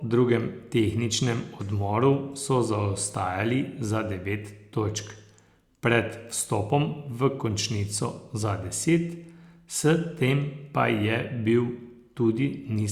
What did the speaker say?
drugem tehničnem odmoru so zaostajali za devet točk, pred vstopom v končnico za deset, s tem pa je bil tudi niz